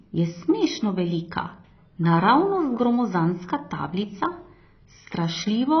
je smešno velika, naravnost gromozanska tablica s strašljivo